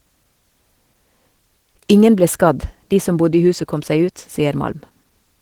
- Ingen ble skadd, de som bodde i huset kom seg ut, sier Malm.